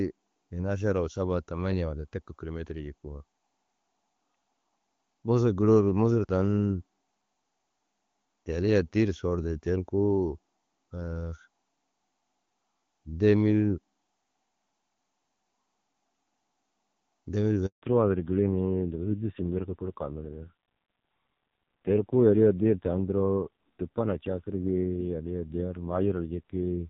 ini ašara wo sabaa tamaaniye walla te kee kîlometir du yikii. Mûsuu giruu mûsuu ru tan yalii addii ru soorde te ru kuu dêemil dêemil venturu a duro giri nii dugusu dîsu ni berke ku kanirde. Te ru kuu yalii addi ru tani duru duppo na caasirigii yaliya addiyaar maajira ru jikii.